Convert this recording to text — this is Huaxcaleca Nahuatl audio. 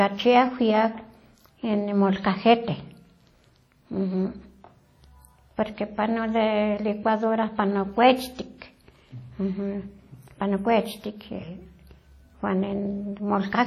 kachi ahwiak en el molcajete, porque pano de licuadora pano kuechtik, pano kuechtik wan nin